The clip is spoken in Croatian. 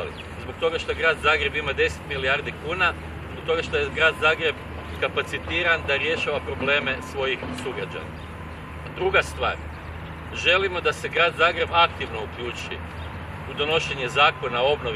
Zbog toga što grad Zagreb ima 10 milijardi kuna, zbog toga što je grad Zagreb kapacitiran da rješava probleme svojih sugrađana. Druga stvar, Želimo da se grad Zagreb aktivno uključi u donošenje zakona o obnovi